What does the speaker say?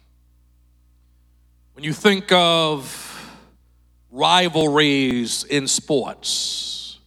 When you think of rivalries in sports,